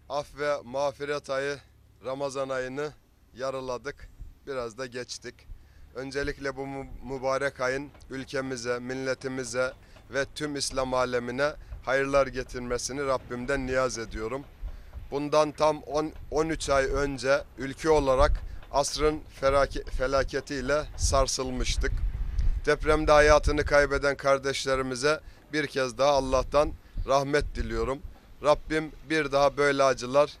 af ve mağfiret ayı Ramazan ayını yarıladık. Biraz da geçtik. Öncelikle bu mübarek ayın ülkemize, milletimize ve tüm İslam alemine hayırlar getirmesini Rabbimden niyaz ediyorum. Bundan tam 10, 13 ay önce ülke olarak asrın felaketiyle sarsılmıştık. Depremde hayatını kaybeden kardeşlerimize bir kez daha Allah'tan rahmet diliyorum. Rabbim bir daha böyle acılar